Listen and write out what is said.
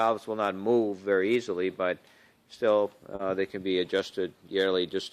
valves will not move very easily, but still uh, they can be adjusted yearly just